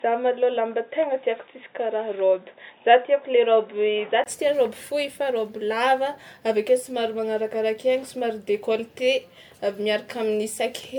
Za malôha lamba tegna tiàko tsisy karaha raoby, za tiako le raoby za tsy tia raoby fohy fa raoby lava, avy akeo somary magnarakaraky aigny somary décolleté avy miaraka amin'ny sac